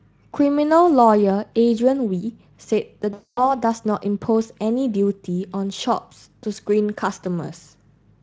criminal lawyer Adrian Wee said that does not impose any duty on shops to screen customers